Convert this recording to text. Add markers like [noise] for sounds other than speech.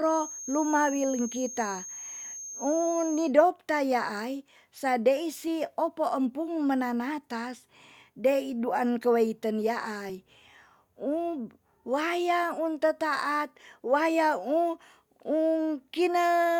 toro lumawi lungkita. un nidokta yaai sadeik si opo empung mananatas dei duan keweiten ya ai. um waya un tetaat way [hesitation] kina